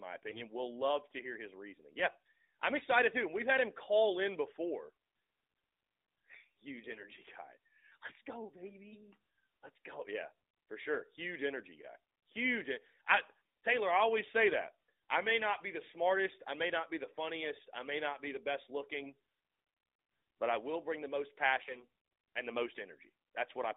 my opinion. We'll love to hear his reasoning. Yeah, I'm excited too. We've had him call in before. Huge energy guy. Let's go, baby. Let's go. Yeah, for sure. Huge energy guy. Huge. I Taylor, I always say that. I may not be the smartest. I may not be the funniest. I may not be the best looking but I will bring the most passion and the most energy. That's what I